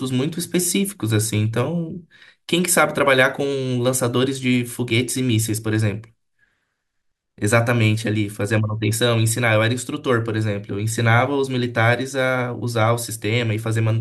muito específicos, assim. Então, quem que sabe trabalhar com lançadores de foguetes e mísseis, por exemplo? Exatamente ali, fazer a manutenção, ensinar. Eu era instrutor, por exemplo. Eu ensinava os militares a usar o sistema e fazer